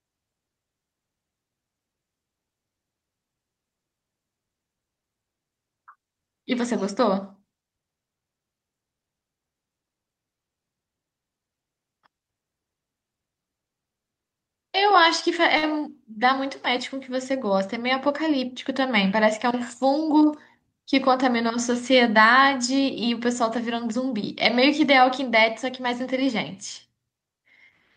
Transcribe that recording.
E você gostou? Eu acho que fa- é, um- dá muito match com o que você gosta. É meio apocalíptico também. Parece que é um fungo que contaminou a sociedade e o pessoal tá virando zumbi. É meio que The Walking Dead, só que mais inteligente.